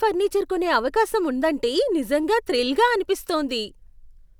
Furniture కొనే అవకాశం ఉందంటే నిజంగా థ్రిల్గా అనిపిస్తోంది.